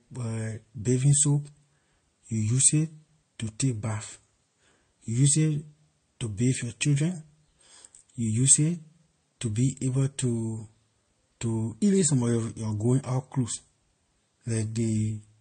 bathing soap you use it to take bath you use aay to bath yor children you use aay to be able to- to even sommor yor going- out clothes like dey